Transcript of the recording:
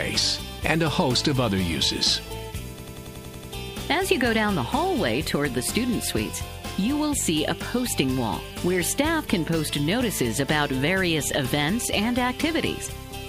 space, and a host of other uses. As you go down the hallway toward the student suites, you will see a posting wall where staff can post notices about various events and activities.